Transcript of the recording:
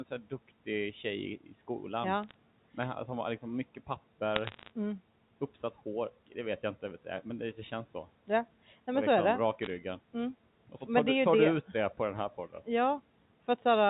sån duktig tjej i skolan. Ja men han alltså, har liksom mycket papper, mm. uppsatt hår, det vet jag inte, men det, känns så. Ja, Nej, men liksom, så är liksom det. Rak i ryggen. Mm. Och så tar, du, tar du ut det på den här podden. Ja, för att så